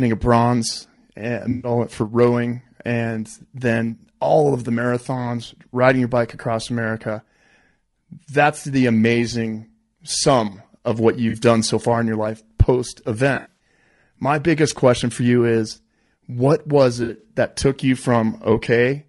a bronze eh, medal for rowing and then all of the marathons, riding your bike across America. That's the amazing sum of what you've done so far in your life post event. My biggest question for you is what was it that took you from okay